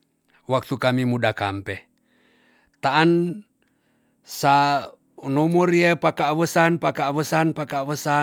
waktu kami muda kampe. taan sa numur ria pakaa wesan pakaa wesan pakaa wesan